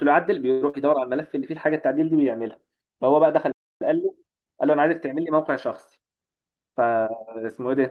له عدل بيروح يدور على الملف اللي فيه الحاجه التعديل دي ويعملها فهو بقى دخل قال له قال له انا عايزك تعمل لي موقع شخصي فاسمه ايه ده